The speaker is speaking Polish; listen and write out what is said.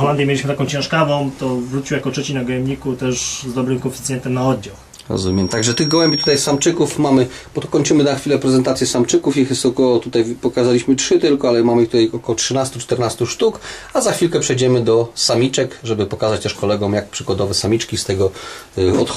Holandię mieliśmy taką ciężkawą, to wrócił jako trzeci na gojemniku też z dobrym koeficjentem na oddział. Rozumiem. Także tych gołębi tutaj samczyków mamy, bo to kończymy na chwilę prezentację samczyków. Ich jest około, tutaj pokazaliśmy trzy tylko, ale mamy tutaj około 13-14 sztuk, a za chwilkę przejdziemy do samiczek, żeby pokazać też kolegom, jak przykładowe samiczki z tego y,